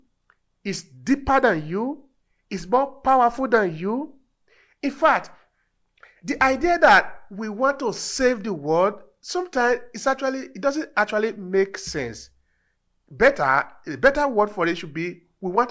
is deeper than you, is more powerful than you. In fact, the idea that we want to save the world sometimes it's actually it doesn't actually make sense. Better, a better word for it should be we want